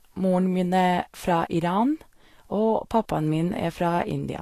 Moren min er fra Iran, og pappaen min er fra India.